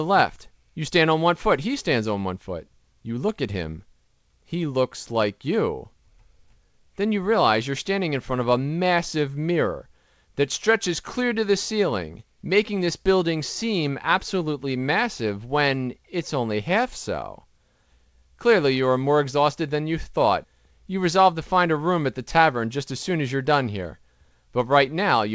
left. You stand on one foot. He stands on one foot. You look at him he looks like you. Then you realize you're standing in front of a massive mirror that stretches clear to the ceiling, making this building seem absolutely massive when it's only half so. Clearly, you are more exhausted than you thought. You resolve to find a room at the tavern just as soon as you're done here. But right now, you